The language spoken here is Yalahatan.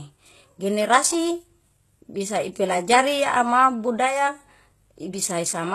Generasi bisa ipelajari ama budaya i bisa